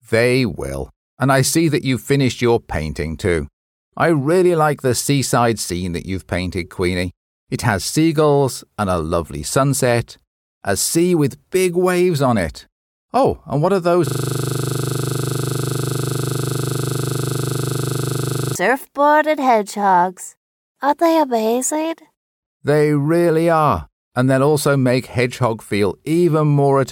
They will. And I see that you've finished your painting too. I really like the seaside scene that you've painted, Queenie. It has seagulls and a lovely sunset, a sea with big waves on it. Oh, and what are those surfboard and hedgehogs. Are they amazing? They really are. And they'll also make Hedgehog feel even more at